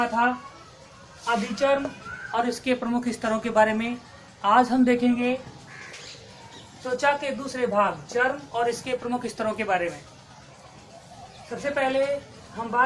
था अभिचर्म और इसके प्रमुख स्तरों के बारे में आज हम देखेंगे त्वचा के दूसरे भाग चर्म और इसके प्रमुख स्तरों के बारे में सबसे पहले हम बात